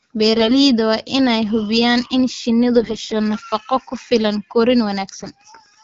Beeralayda waa inay hubiyaan in shinnidu hesho nafaqo ku filan korriin wanaagsan.